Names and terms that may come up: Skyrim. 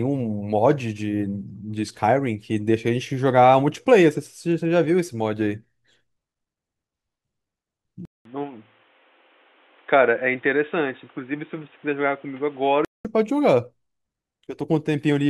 um mod de, de Skyrim que deixa a gente jogar multiplayer. Você, você você já viu esse mod aí? Não... Cara, é interessante. Inclusive, se você quiser jogar comigo agora, a gente pode jogar. Eu tô com um tempinho livre